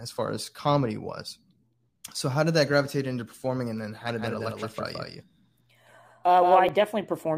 as far as comedy was so how did that gravitate into performing and then how did that electrify you uh, well i definitely performed